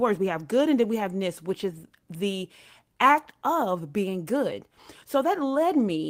words. We have good and then we have ness, which is the act of being good. So that led me